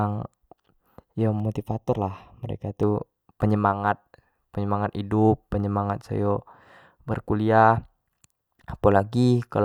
yo motivator lah, penyemangat-penyemangat hidup, penyemangat ayo berkuliah, apolagi kalau